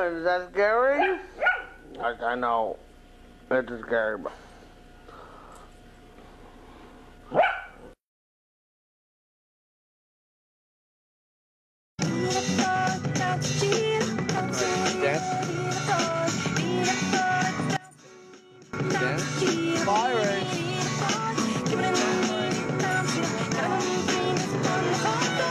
Is that scary? but I know. That is garbage.